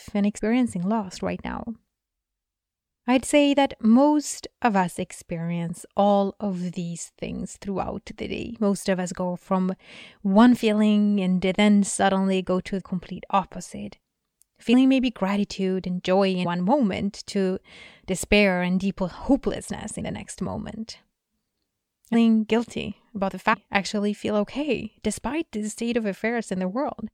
and experiencing loss right now. I'd say that most of us experience all of these things throughout the day. Most of us go from one feeling and then suddenly go to complete opposite. Feeling maybe gratitude and joy in one moment to despair and deep hopelessness in the next moment. feeling guilty about the fact we actually feel okay despite the state of affairs in the world.